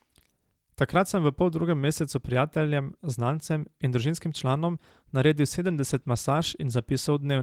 Takrat sem v poldrugem mesecu prijateljem, znancem in družinskim članom naredil sedemdeset masaž in zapisov v